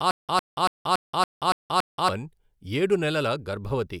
Coleman ఏడు నెలల గర్భవతి.